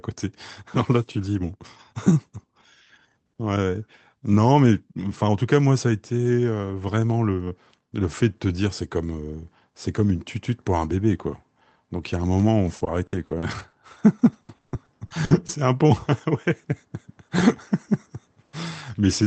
côté. Alors là, tu dis, bon. Ouais. ouais. Non, mais enfin, en tout cas, moi, ça a été euh, vraiment le, le fait de te dire, c'est comme, euh, c'est comme une tutute pour un bébé, quoi. Donc, il y a un moment où il faut arrêter, quoi. C'est un bon. Mais c'est